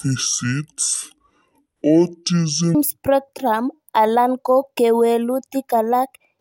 deficits, autism spectrum alan ko kewelutik alak